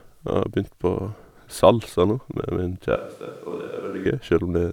Har begynt på salsa nå med min kjæreste, og det er veldig gøy, sjøl om det...